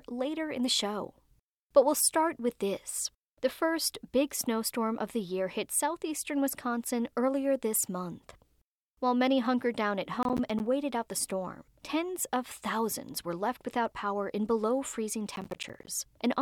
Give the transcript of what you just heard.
later in the show. But we'll start with this. The first big snowstorm of the year hit southeastern Wisconsin earlier this month. While many hunkered down at home and waited out the storm, tens of thousands were left without power in below freezing temperatures and